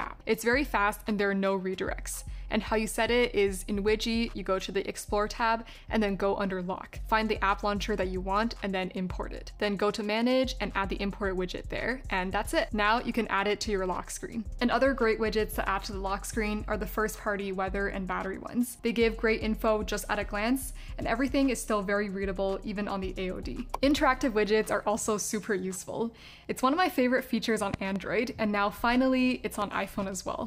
app. It's very fast and there are no redirects. And how you set it is in Widgy, you go to the Explore tab and then go under Lock. Find the app launcher that you want and then import it. Then go to Manage and add the import widget there. And that's it. Now you can add it to your lock screen. And other great widgets to add to the lock screen are the first party weather and battery ones. They give great info just at a glance and everything is still very readable even on the AOD. Interactive widgets are also super useful. It's one of my favorite features on Android and now finally it's on iPhone as well.